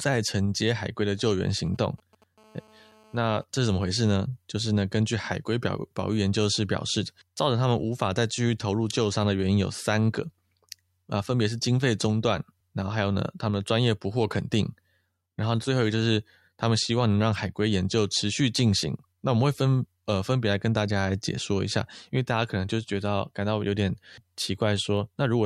再承接海龟的救援行动，那这是怎么回事呢？就是呢，根据海龟表保育研究室表示，造成他们无法再继续投入救伤的原因有三个，啊，分别是经费中断，然后还有呢，他们的专业不获肯定，然后最后一个就是他们希望能让海龟研究持续进行。那我们会分。呃，分别来跟大家来解说一下，因为大家可能就觉得感到有点奇怪，说那如果